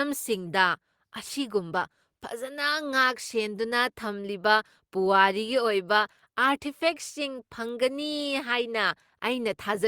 ꯃ꯭ꯌꯨꯖꯤꯌꯝꯁꯤꯡꯗ ꯑꯁꯤꯒꯨꯝꯕ ꯐꯖꯅ ꯉꯥꯛꯁꯦꯟꯗꯨꯅ ꯊꯝꯂꯤꯕ ꯄꯨꯋꯥꯔꯤꯒꯤ ꯑꯣꯏꯕ ꯑꯔꯇꯤꯐꯦꯛꯁꯤꯡ ꯐꯪꯒꯅꯤ ꯍꯥꯏꯅ ꯑꯩꯅ